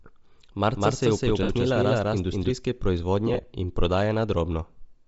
Marca se je upočasnila rast industrijske proizvodnje in prodaje na drobno.